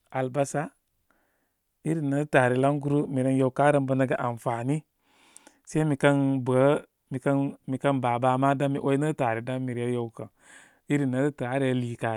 albasa irin ustətə air lagguru marel wankə aren banəgə nufara sə mikən. bə, mikən mikan ba baa ma dan mi ‘way nétətə ari dan mi reyan kə iri rétətə are lúkəm